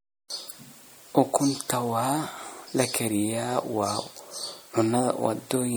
Ukunta la kariyey waa cunnada waddooyinka